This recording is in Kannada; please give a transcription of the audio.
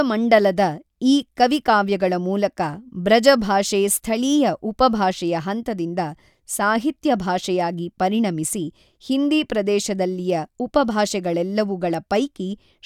ಬ್ರಜಮಂಡಲದ ಈ ಕವಿಕಾವ್ಯಗಳ ಮೂಲಕ ಬ್ರಜಭಾಷೆ ಸ್ಥಳೀಯ ಉಪಭಾಷೆಯ ಹಂತದಿಂದ ಸಾಹಿತ್ಯ ಭಾಷೆಯಾಗಿ ಪರಿಣಮಿಸಿ ಹಿಂದೀ ಪ್ರದೇಶದಲ್ಲಿಯ ಉಪಭಾಷೆಗಳೆಲ್ಲವುಗಳ ಪೈಕಿ